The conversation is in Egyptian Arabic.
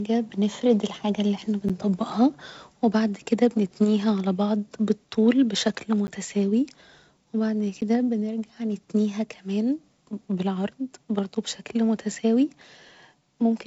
بنفرد الحاجة اللي احنا بنطبقها و بعد كده بنتنيها على بعض بالطول بشكل متساوي و بعد كده بنرجع نتنيها كمان بالعرض برضه بشكل متساوي ممكن